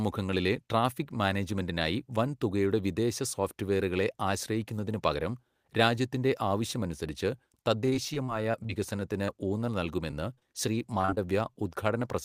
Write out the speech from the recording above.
തുറമുഖങ്ങളിലെ traffic മാനേജ്മെൻിനായി വൻതുകയുടെ വിദേശ സോഫ്റ്റുവെയറുകളെ ആശ്രയിക്കുന്നതിനുപകരം രാജ്യത്തിന്റെ ആവശ്യമനുസരിച്ച് തദ്ദേശീയമായ വികസനത്തിന് ഊന്നൽ നൽകുമെന്ന് ശ്രീ മാണ്ഡവ്യ ഉദ്ഘാടന